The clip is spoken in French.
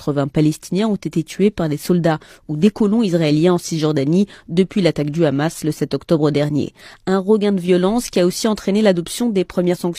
Palestiniens ont été tués par des soldats ou des colons israéliens en Cisjordanie depuis l'attaque du Hamas le 7 octobre dernier. Un regain de violence qui a aussi entraîné l'adoption des premières sanctions